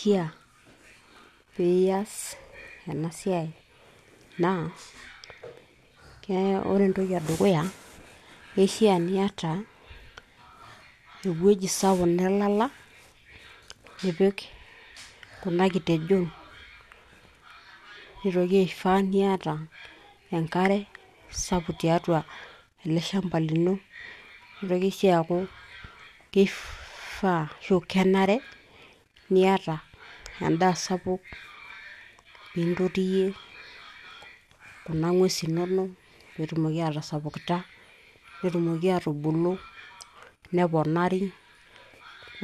piiyas ena siai naa kee ore entoki edukuya naa kishia niata ewueji sapuk nelala nipik kuna kitejon nitoki aifaa niata enkare sapuk tiatu ele shamba lino nitoki sii aaku kifaa ashu kenare niata endaa sapuk piintotiyie kuna ng'uesi inonok peetumoki aatasapukita netumoki aatubulu neponari